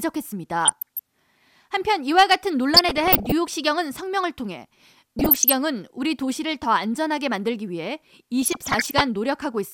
지적했습니다. 한편 이와 같은 논란에 대해 뉴욕시경은 성명을 통해 뉴욕시경은 우리 도시를 더 안전하게 만들기 위해 24시간 노력하고